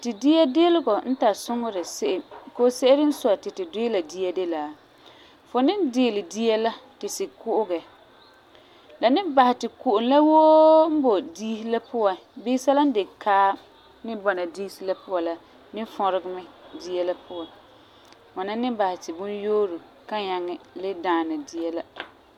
ti dia diilegɔ n tari suŋerɛ se'em koo se'ere n sɔi ti tu diila dia de la, fu ni diilɛ dia la ti si ku'ugɛ, la ni basɛ ti ko'om la woo n boi diisi la puan bii sɛla n de kaam ni bɔna diisi la puan la ni fɔregɛ mɛ dia la puan. Ŋwana ni basɛ ti bunyooro kan nyaŋɛ le daana dia la.